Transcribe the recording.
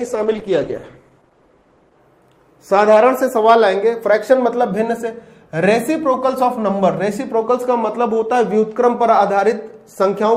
शामिल किया गया है साधारण से सवाल आएंगे फ्रैक्शन मतलब भिन्न से रेसी ऑफ नंबर रेसी का मतलब होता है व्युतक्रम पर आधारित संख्याओं